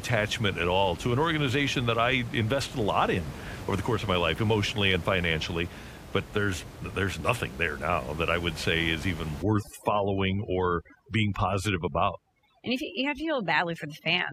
attachment at all to an organization that I invested a lot in over the course of my life, emotionally and financially. But there's there's nothing there now that I would say is even worth following or being positive about. And if you, you have to feel badly for the fans